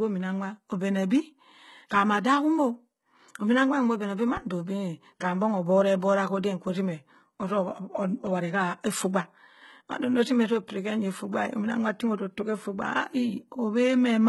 ominanwa obeneh bi koh adahum oh ominanwa onoh beneh bi mahndo obi ẹẹ cacum boh oboreboha koden kozimeh ozoh wari ha efu gba mahudo ezinihe ozoh wari hey efwgba ominanwa ting ozoh toh he efu gba a ẹ owemeh